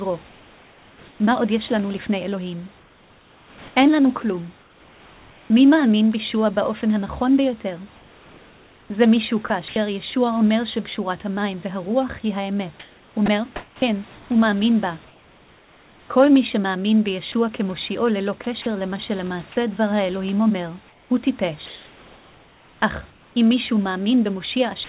מה עוד יש לנו לפני אלוהים? אין לנו כלום. מי מאמין בישוע באופן הנכון ביותר? זה מישהו כאשר ישוע אומר שבשורת המים והרוח היא האמת, אומר, כן, הוא מאמין בה. כל מי שמאמין בישוע כמושיעו ללא קשר למה שלמעשה דבר האלוהים אומר, הוא טיפש. אך, אם מישהו מאמין במושיע אשר